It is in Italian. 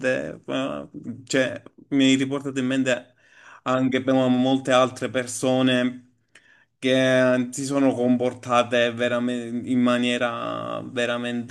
Ah, Cioè, mi hai riportato in mente anche per molte altre persone che si sono comportate veramente in maniera